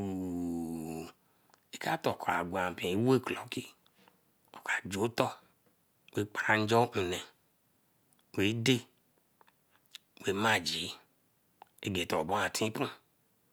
chueeey agwan pee a clocki, oka ju otor, ju kparan njor une weey dei weey maijii egetabor a tinpu.